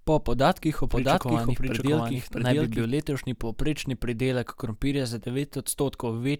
Po podatkih o pričakovanih pridelkih naj bi bil letošnji povprečni pridelek krompirja za devet odstotkov